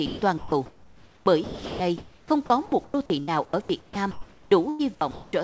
toàn cầu. Bởi hiện nay, không có một đô thị nào ở Việt Nam đủ hy vọng trở